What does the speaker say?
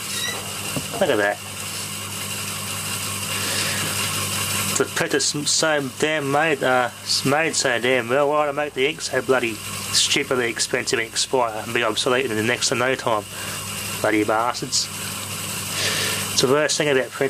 Look at that. The printers so damn made, uh, made so damn well, why do make the ink so bloody stupidly expensive and expire and be obsolete in the next to no time? Bloody bastards. It's the worst thing about printers,